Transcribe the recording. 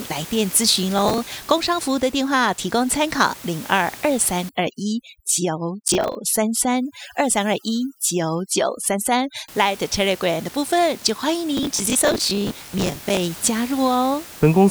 来电咨询喽。工商服务的电话提供参考：零二二三二一九九三三二三二一九九三三。Light t e l r g r a m 的部分就欢迎您直接搜寻免费加入哦。本公